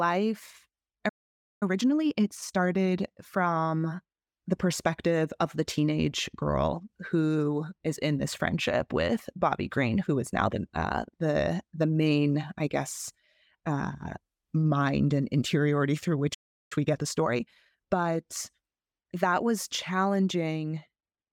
Life originally it started from the perspective of the teenage girl who is in this friendship with Bobby Green, who is now the uh, the the main, I guess, uh, mind and interiority through which we get the story. But that was challenging,